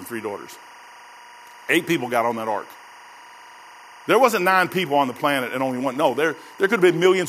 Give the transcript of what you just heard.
and three daughters. Eight people got on that ark. There wasn't nine people on the planet and only one. No, there, there could have been millions